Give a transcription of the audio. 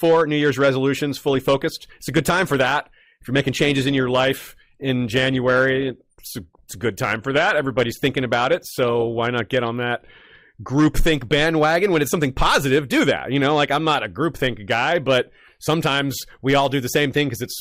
New Year's resolutions fully focused. It's a good time for that. If you're making changes in your life in January, it's a, it's a good time for that. Everybody's thinking about it, so why not get on that groupthink bandwagon when it's something positive? Do that. You know, like I'm not a groupthink guy, but sometimes we all do the same thing because it's